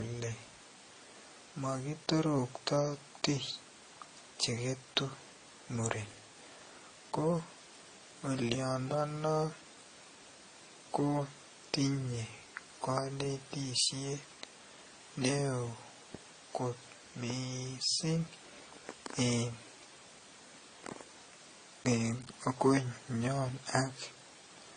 kolee mokitorokto tich cheketu muren ko ngoliondo non kotinye konetishet neoo kot mising en konyon ak